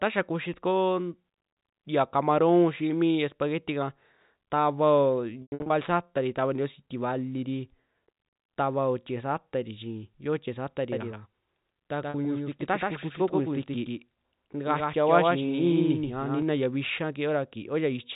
taa xaa kuxitukuo ya camaron xii mi espaguetika, tavao ñuu vali saatari tavantioo sitivaliri, tavao tiee satari chi yo tiee satari ra, ta kuñu sintiki ta ya kuxitukuo kuñu sintiki tikatiaoa chi iin nijii xiaa nina yaa vixaa kio, ra kiiyo ya ichi